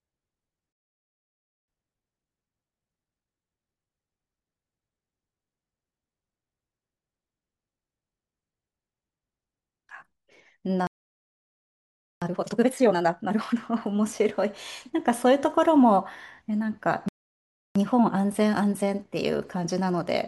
なるほど。特別仕様なんだ。なるほど。面白い。なんかそういうところも、え、なんか日本安全安全っていう感じなので、